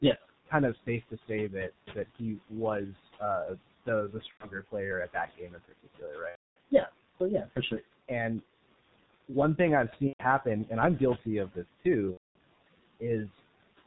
yeah. it's kind of safe to say that that he was uh, the the stronger player at that game in particular, right? Yeah, for yeah, for sure. And one thing I've seen happen, and I'm guilty of this too, is